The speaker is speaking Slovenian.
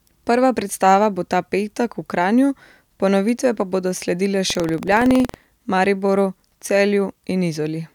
Prva predstava bo ta petek v Kranju, ponovitve pa bodo sledile še v Ljubljani, Mariboru, Celju in Izoli.